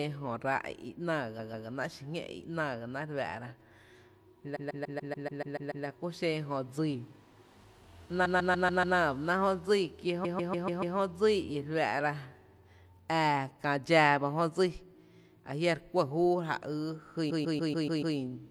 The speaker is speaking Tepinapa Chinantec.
jö ráá’ i náá gá ná xi ñǿ’ i ‘náá ga ná re fáá’ra, la ku xen jö dsii, ‘náába ná jö dsii ki jö dsíí i re fáá’ra ää kää dxaa bá jö dsíí a jia’ re kuó júú e re ja ýý